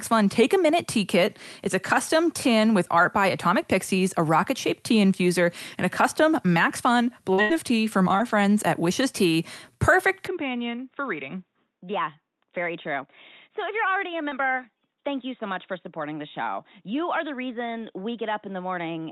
Fun Take a Minute Tea Kit. It's a custom tin with art by Atomic Pixies, a rocket shaped tea infuser, and a custom Max Fun blend of tea from our friends at Wishes Tea. Perfect companion for reading. Yeah, very true. So if you're already a member, thank you so much for supporting the show. You are the reason we get up in the morning